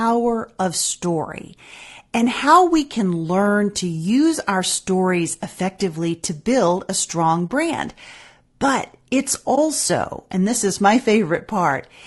power of story and how we can learn to use our stories effectively to build a strong brand. But it's also, and this is my favorite part,